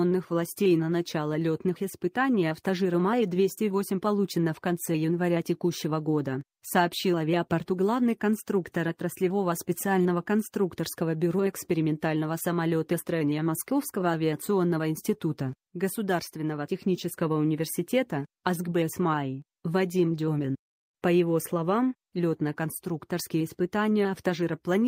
властей на начало летных испытаний автожира АИ-208 получено в конце января текущего года, сообщил авиапорту главный конструктор отраслевого специального конструкторского бюро экспериментального самолетостроения Московского авиационного института, Государственного технического университета, АСГБС МАИ, Вадим Демин. По его словам, Летно-конструкторские испытания автожира